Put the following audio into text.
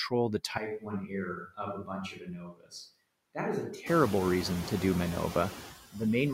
control the type 1 error of a bunch of ANOVAs. That is a terrible reason to do MANOVA. The main